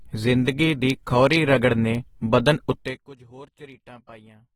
ਜ਼ਿੰਦਗੀ ਦੀ ਖਹੁਰੀ ਰਗੜ ਨੇ ਬਦਨ ਉਤੇ ਕੁਝ ਹੋਰ ਝਰੀਟਾਂ ਪਾਈਆਂ.